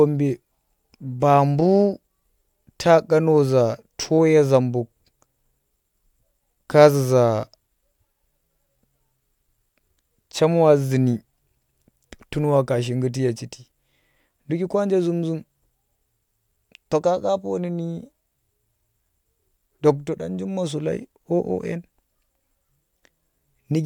Gombe ba mbuu ta qa na za to ye Zambuk ka zuza chem wa zundi tun wa ka shi ngguti ye duti ndulakun je zum- zum to ka qa pooni nu Dr Danjumma Sulai nuke